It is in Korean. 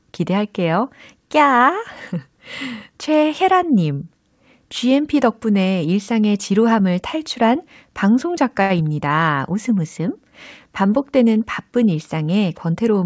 기대할게요. 꺄! 최혜란님, GMP 덕분에 일상의 지루함을 탈출한 방송 작가입니다. 웃음 웃음. 반복되는 바쁜 일상에 권태로움을